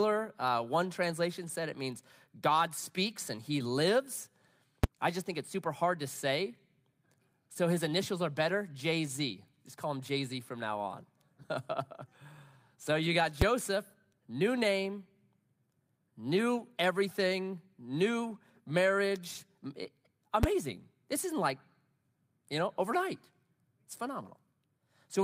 Uh, one translation said it means God speaks and he lives. I just think it's super hard to say. So his initials are better Jay Z. Just call him Jay Z from now on. so you got Joseph, new name, new everything, new marriage. Amazing. This isn't like, you know, overnight. It's phenomenal. So